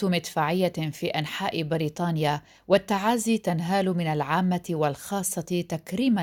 مدفعية في أنحاء بريطانيا، والتعازي تنهال من العامة والخاصة تكريما